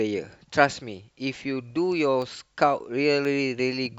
player trust me if you do your scout really really